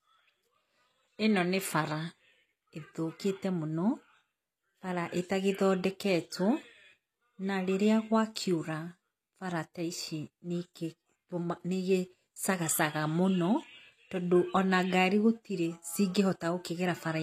ĩno nĩ bara ĩthũkĩte mũno bara ĩtagĩthondeketwo na rĩrĩa gwakiura bara ta ici nĩ igĩcagacaga mũno tondũ, ona ngari gũtirĩ ingĩhota gũkĩgera bara